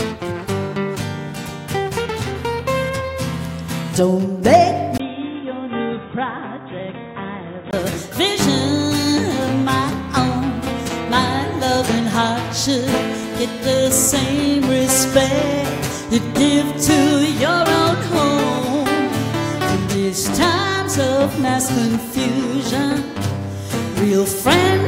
Don't make me your new project. I have a vision of my own. My love and heart should get the same respect you give to your own home. In these times of mass confusion, real friends